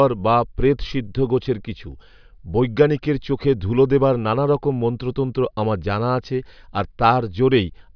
বা প্ৰেতসিদ্ধ গোছের কিছু; বৈজ্ঞানিকের চোখে ধুলো দেবার নানারকম মন্ত্রতন্ত্র আমার জানা আছে, আর তার জোরেই